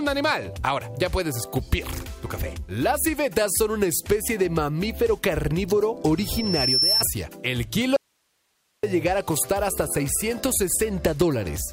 animal. Ahora, ya puedes escupir tu café. Las civetas son una especie de mamífero carnívoro originario de Asia. El kilo llegar a costar hasta 660 dólares.